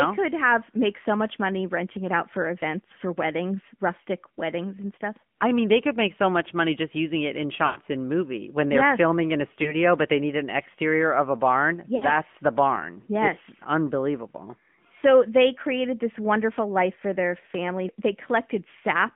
know? They could have make so much money renting it out for events, for weddings, rustic weddings and stuff. I mean, they could make so much money just using it in shots in movie when they're yes. filming in a studio, but they need an exterior of a barn. Yes. That's the barn. Yes. It's unbelievable. So they created this wonderful life for their family. They collected sap